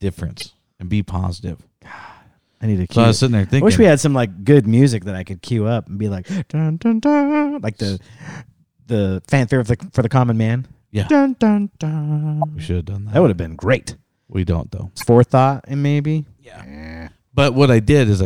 difference and be positive. God. I need to. Cue. So I was sitting there thinking. I wish we had some like good music that I could cue up and be like, dun, dun, dun, like the the fanfare for the, for the common man. Yeah. Dun, dun, dun. We should have done that. That would have been great. We don't though. Some forethought and maybe. Yeah. Eh. But what I did is I